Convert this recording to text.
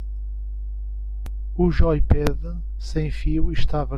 O joypad sem fio estava